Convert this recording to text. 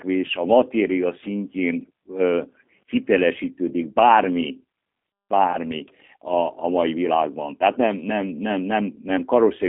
a matéria szintjén hitelesítődik bármi, bármi a, a mai világban. Tehát nem, nem, nem, nem, nem